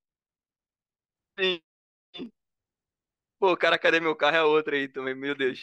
Sim. Pô, cara, cadê meu carro é outra aí também, meu Deus.